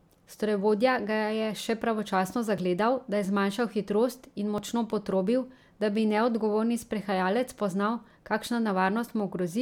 Strojevodja ga je še pravočasno zagledal, da je zmanjšal hitrost in močno potrobil, da bi neodgovorni sprehajalec spoznal, kakšna nevarnost mu grozi